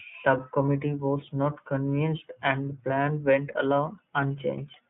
Subcommittee was not convinced, and the plan went along unchanged.